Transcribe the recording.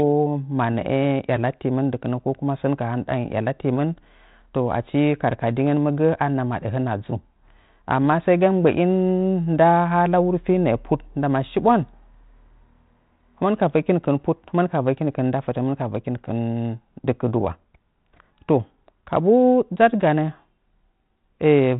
manɨa yalatiimɨn ndiknai kokuma yalatiimɨn, to achi karkadi ngən mɨ gə hɨna madə hɨna dzuu amma sai ga maɗin nda hala wurfinyi nəə put ndama shiɓwan, hɨmɨn ka bvəkinkɨn put, hɨmɨn ka vəkinkɨn ndatətən hɨmɨn ka vəkin kɨn dɨkɨduwa. To, kabu dzadɨ ganə